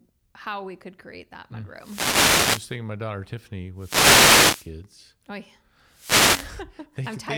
how we could create that mud mm. room. I was just thinking, my daughter Tiffany with eight kids. Oh yeah. Uh, they, I'm tired.